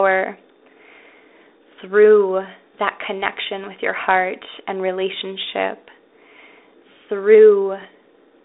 power through that connection with your heart and relationship through